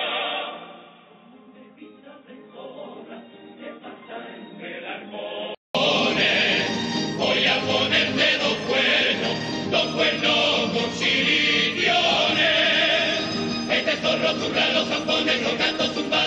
acostumbran los zampones tocando zumbadas